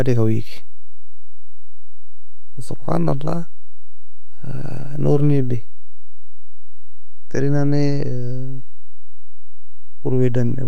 eka weigi وسبحان الله nour neily, tern nannae waer waer dan